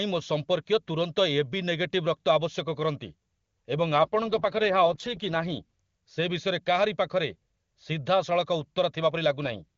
ମୋ ସମ୍ପର୍କୀୟ ତୁରନ୍ତ ଏ.ବି. ନେଗେଟିଭ୍ ରକ୍ତ ଆବଶ୍ୟକ କରନ୍ତି, ଏବଂ ଆପଣଙ୍କ ପାଖରେ ଏହା ଅଛି କି ନାହିଁ ସେ ବିଷୟରେ କାହାରି ପାଖରେ ସିଧାସଳଖ ଉତ୍ତର ଥିବାପରି ଲାଗୁନାହିଁ